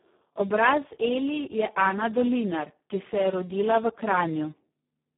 Obraz Eli je Ana Dolinar, ki se je rodila v Kranju.